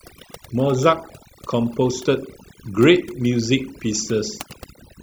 Mozart composed great music pieces